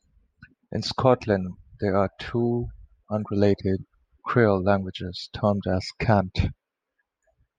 In Scotland, there are two unrelated creol languages termed as "cant".